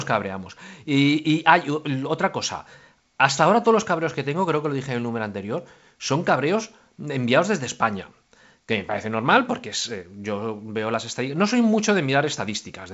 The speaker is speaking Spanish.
cabreamos. Y, hay otra cosa. Hasta ahora todos los cabreos que tengo, creo que lo dije en el número anterior, son cabreos enviados desde España que me parece normal porque eh, yo veo las estadísticas. No soy mucho de mirar estadísticas